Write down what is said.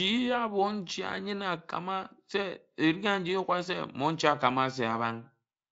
abon-nche anyina akama se erin aji eyuk a se monche akāma se Abang